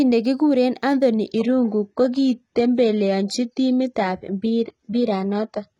nekikuree Anthony Irungu kokitembeleanji timit ab mbiranatak.